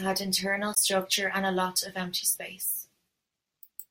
had internal structure and a lot of empty space.